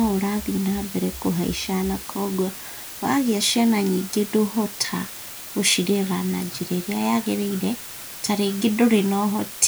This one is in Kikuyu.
ũrathiĩ na mbere kũhaica no kogwo wagĩa ciana ndũhota gũcirera na njĩra ĩrĩa yagĩrĩire, ta rĩngĩ ndũrĩ na ũhoti